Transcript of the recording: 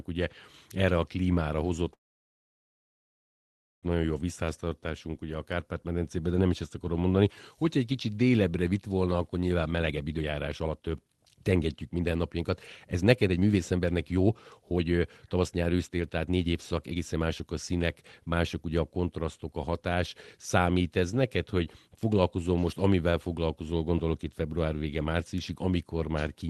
ugye erre a klímára hozott nagyon jó visszáztartásunk ugye a Kárpát-medencébe, de nem is ezt akarom mondani. Hogyha egy kicsit délebbre vitt volna, akkor nyilván melegebb időjárás alatt tengetjük mindennapjainkat. Ez neked egy művészembernek jó, hogy tavasz, nyár, ősztél, tehát négy évszak, egészen mások a színek, mások ugye a kontrasztok, a hatás. Számít ez neked, hogy foglalkozol most, amivel foglalkozol, gondolok itt február vége, márciusig, amikor már